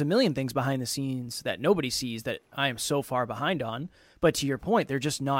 a million things behind the scenes that nobody sees that I am so far behind on. But to your point, they're just not